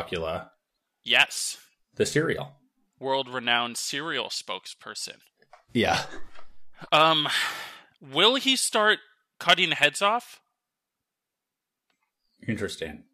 Chocula. Yes. The cereal. World renowned cereal spokesperson. Yeah. Um, will he start cutting heads off. Interesting.